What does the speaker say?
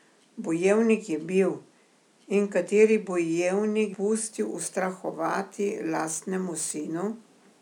Bojevnik je bil, in kateri bojevnik pustil ustrahovati lastnemu sinu?